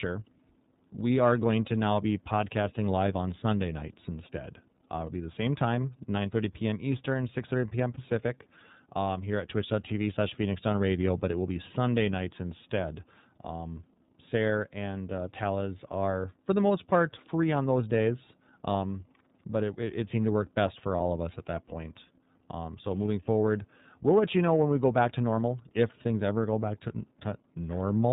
we are going to now be podcasting live on Sunday nights instead. Uh, it'll be the same time, 9:30 p.m. Eastern, 6:30 p.m. Pacific, um, here at twitch.tv slash Phoenix Down Radio, but it will be Sunday nights instead. Um, and uh, Taliz are, for the most part, free on those days, um, but it, it, it, seemed to work best for all of us at that point. Um, so moving forward, We'll let you know when we go back to normal, if things ever go back to, to normal.